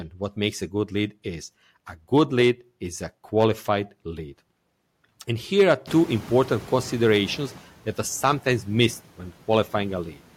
what makes a good lead, is a good lead is a qualified lead. And here are two important considerations that are sometimes missed when qualifying a lead.